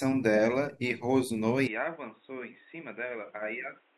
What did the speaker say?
dela e rosnou e avançou em cima dela. Aí a,